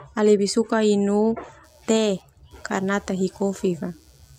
Au lebih suka ini teh karna au taho kofi fa.